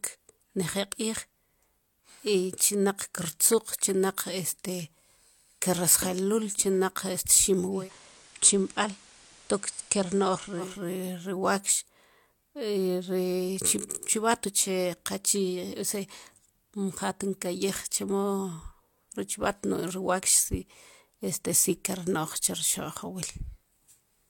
njel qi'j chinaq krzuq chinaq este kresjelul chinaq txinwel pchimba'l toq kernoj ri wakx i ri chibat uche qa chi osea mja te nkayij chemo chibat nu ri wakx si este si kel rno'j chij xo'qjawil